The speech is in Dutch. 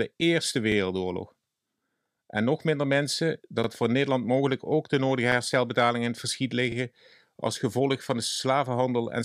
de Eerste Wereldoorlog. En nog minder mensen dat voor Nederland mogelijk ook de nodige herstelbetalingen in het verschiet liggen als gevolg van de slavenhandel en